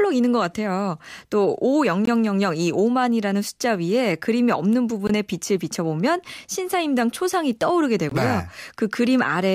이는 것 같아요. 또 500000, 이 5만이라는 숫자 위에 그림이 없는 부분에 빛을 비춰보면 신사임당 초상이 떠오르게 되고요. 네. 그 그림 아래에